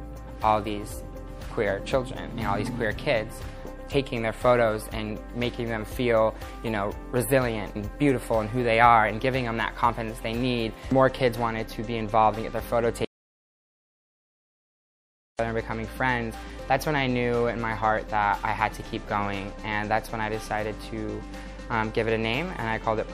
all these queer children, you know, all these queer kids, taking their photos and making them feel, you know, resilient and beautiful in who they are and giving them that confidence they need. More kids wanted to be involved and get their photo taken other and becoming friends. That's when I knew in my heart that I had to keep going and that's when I decided to um, give it a name and I called it